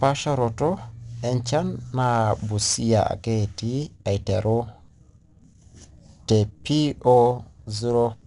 empaasharoto enchan naa naa busia ake etii eiteru te P-0.O5